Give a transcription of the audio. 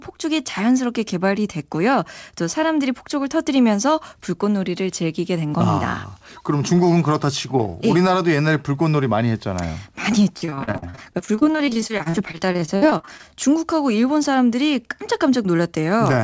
폭죽이 자연스럽게 개발이 됐고요. 또 사람들이 폭죽을 터뜨리면서 불꽃놀이를 즐기게 된 겁니다. 아, 그럼 중국은 그렇다 치고 예. 우리나라도 옛날에 불꽃놀이 많이 했잖아요. 많이 했죠. 네. 그러니까 불꽃놀이 기술이 아주 발달해서요. 중국하고 일본 사람들이 깜짝깜짝 놀랐대요. 네.